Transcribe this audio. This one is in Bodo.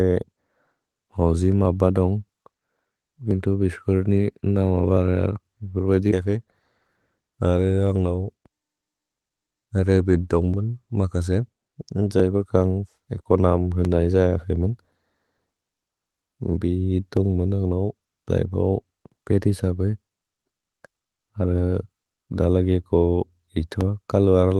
होजि म ब दोन्ग्, बिन्तु बिश्कुर्नि न म ब रेअ, ग्रुएदि अफे। अरे अन्ग्नौ रे बि दोन्ग्मन् मकसेम्। जैब कन् एको नाम् हुन्दै जै अफेमन्। भि दोन्ग्मन् अन्ग्नौ दैपो पेति सबे। अरे दलगि एको इतुअ। कलु